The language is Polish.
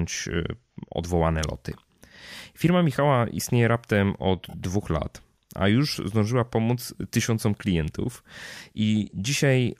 y, odwołane loty. Firma Michała istnieje raptem od dwóch lat, a już zdążyła pomóc tysiącom klientów. I dzisiaj